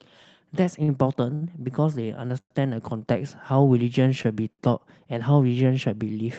that's important because they understand the context how religion should be taught and how religion should be lived